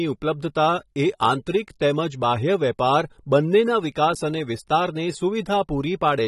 ઉપલબ્ધતા એ આંતરિક તેમજ બાહ્ય વેપાર બન્નેના વિકાસ અને વિસ્તારને સુવિધા પૂરી પાડે